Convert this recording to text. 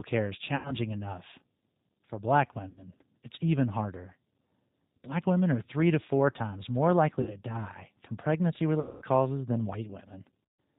care is challenging enough. For black women, it's even harder. Black women are three to four times more likely die from pregnancy related causes than white women.